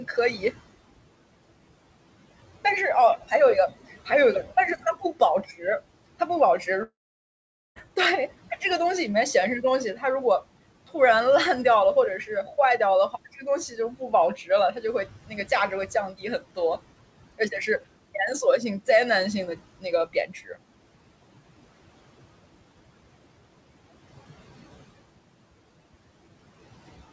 可以。但是哦，还有一个，还有一个，但是它不保值，它不保值。如对它这个东西里面显示东西，它如果突然烂掉了或者是坏掉的话，这个东西就不保值了，它就会那个价值会降低很多，而且是连锁性、灾难性的那个贬值。